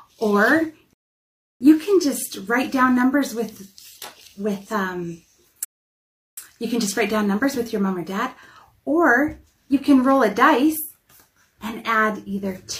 or you can just write down numbers with, with um, you can just write down numbers with your mom or dad, or you can roll a dice and add either